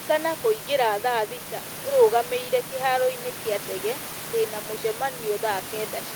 ririkana kũngĩra thaa thita ĩrũgamĩire kĩharo-inĩ kĩa ndege ndĩna mũcemanio thaa kenda